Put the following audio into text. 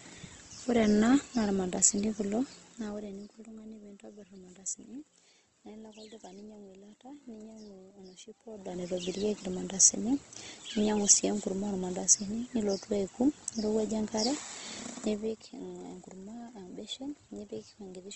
Ore ena naa irmandasini kulo naa ore eninko oltung'ani pee entobir irmandasini naa elo ake olduka ninyianguu eyilata ninyiangu enoshi powder naitobirieki irmandasini ninyiangu sii enoshi kurma naitobirieki irmandasini nilotu aikum niriwuaje enkare nipik enkurma ebeshen nipik enkiti